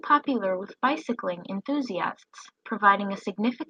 popular with bicycling enthusiasts, providing a significant